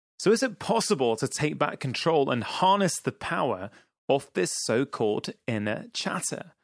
So, is it possible to take back control and harness the power of this so called inner chatter?